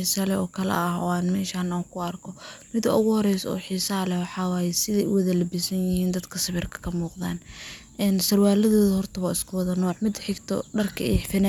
xiisaha oo kale ah oo aan ma ishaano ku arko mid uu horeyso xiisa leh waxaana sida iwaada la bisan yahiin dadka sawirka ka muuqdaan. Sarwaaladooda hortaga isku day nooc, mid xigto dharka iyo